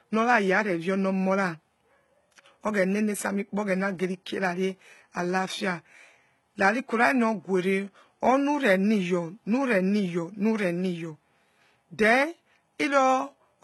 nor rayarewionom ora oghena enesamikpo oghnageri kienare alafia rari qurani oguere onu reniyo nureniyo nureniyo then iro